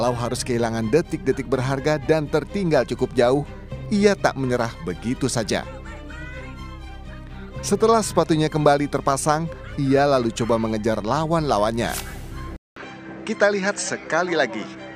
harus kehilangan detik-detik berharga dan tertinggal cukup jauh, ia tak menyerah begitu saja. Setelah sepatunya kembali terpasang, ia lalu coba mengejar lawan-lawannya. Kita lihat sekali lagi